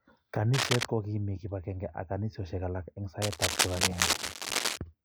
Kaniset kokimii kipangenge ak kanisiosek alak eng saet ab kipangenge